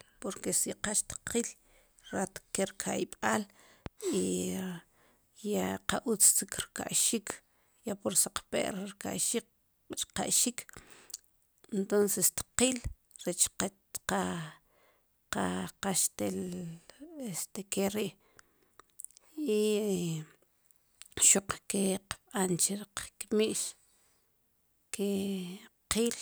porque si qa xtqiil raat kel rk'ayb'aal ya qautz chik rka'yxik ya pur saqpe'r rka'yxik entonces tqiil rech qa qa xtel ke ri'; i xuq ke qb'an chi riq kmi'x ke qil